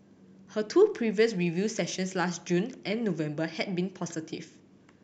her two previous review sessions last June and November had been positive